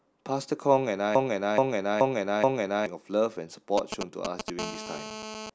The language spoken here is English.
Pastor Kong and I of love and support shown to us during this time